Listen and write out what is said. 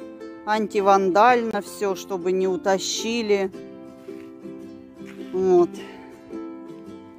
Антивандально все, чтобы не утащили. Вот.